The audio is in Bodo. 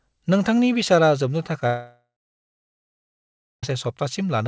नोंथांनि बिसारा जोबनो थाखाय माखासे सप्तासिम लानो